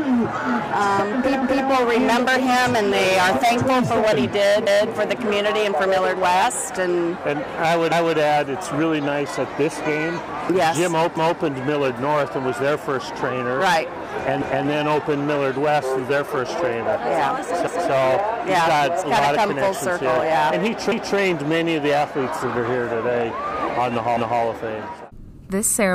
um, people remember him and they are thankful for what he did for the community and for Millard West. And, and I would add, it's really nice at this game. Yes. Jim opened Millard North and was their first trainer. Right. And then opened Millard West as their first trainer. Yeah. So he's yeah, got a lot of connections circle, here. Yeah. And he trained many of the athletes that are here today on the Hall of Fame. This